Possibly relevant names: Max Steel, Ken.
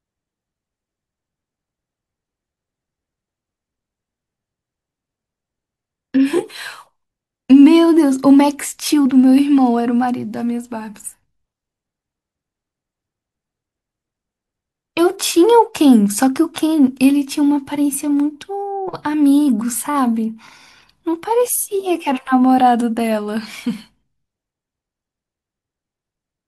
Meu Deus, o Max Steel do meu irmão era o marido das minhas Barbies. Eu tinha o Ken, só que o Ken, ele tinha uma aparência muito amigo, sabe? Não parecia que era o namorado dela.